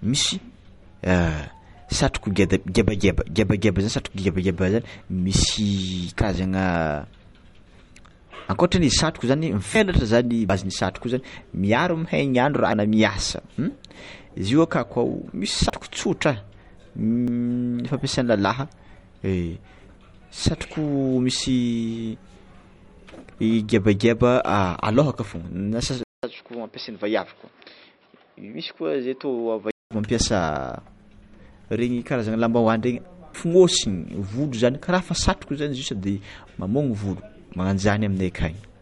misy satroko geda- gebageba gebageba, satroka gebageba zany misy karazagna ankoatran'izy satroko zany mivelatra zany basen'io satroko io zany miaro amin'ny haign'andro raha anao miasa zio ka koa misy satroko tsotra ny fampiasana laha satroko misy gebageba alohaka fôgna na satroko ampisan'ny vaiavy koa, misy koa zay tô vaiavy mampiasa regny karazagna lambahoany regny fôgnosiny volo zany kara fa satroko zany zio no mamogno volo magnanjany aminay akagny.